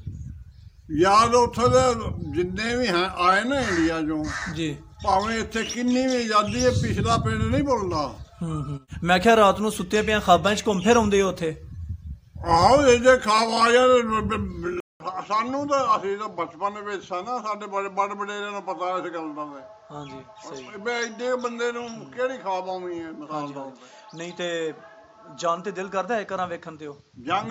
ਯਾਦ ਉੱਥੇ ਦੇ ਜਿੰਨੇ ਵੀ ਹੈ ਆਏ ਨਾ ਇੰਡੀਆ ਜੋਂ ਜੀ ਭਾਵੇਂ ਇੱਥੇ ਕਿੰਨੀ ਵੀ ਆਜ਼ਾਦੀ ਹੈ ਪਿਛਲਾ ਪਿੰਡ ਨਹੀਂ ਬੋਲਦਾ ਹੂੰ ਹੂੰ ਮੈਂ ਕਿਹਾ ਰਾਤ ਨੂੰ ਸੁੱਤੇ ਪਿਆ ਖਾਬਾਂ 'ਚ ਘੁੰਮ ਫਿਰ ਆਉਂਦੇ ਹੋ ਉੱਥੇ ਆਹੋ ਇਹ ਜੇ ਖਾਵਾ ਯਾਰ ਸਾਨੂੰ ਤਾਂ ਅਸੀਂ ਤਾਂ ਬਚਪਨ ਵਿੱਚ ਨਾ ਸਾਡੇ ਬੜੇ ਬੜੇ ਬਡੇਰਿਆਂ ਨੂੰ ਪਤਾ ਇਸ ਗੱਲ ਦਾ ਹਾਂਜੀ ਸਹੀ ਮੈਂ ਇੱਡੇ ਬੰਦੇ ਨੂੰ ਕਿਹੜੀ ਖਾਬ ਆਉਣੀ ਹੈ ਮਿਸਾਲ ਨਹੀਂ ਤੇ ਜਾਣ ਤੇ ਦਿਲ ਕਰਦਾ ਹੈ ਵਾਰ ਵੇਖਣ ਤੇ ਉਹ ਜਾਂਗੇ